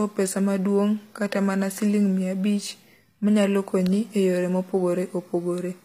pesa maduong' kata mana siling' mia abich, manyalo konyi e yore mopogore opogore.